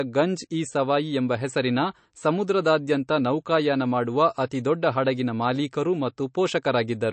ಗಂಜ್ ಇ ಸವಾಯಿ ಎಂಬ ಹೆಸರಿನ ಸಮುದ್ರದಾದ್ಯಂತ ನೌಕಾಯಾನ ಮಾಡುವ ಅತಿದೊಡ್ಡ ಹಡಗಿನ ಮಾಲೀಕರು ಮತ್ತು ಪೋಷಕರಾಗಿದ್ದರು.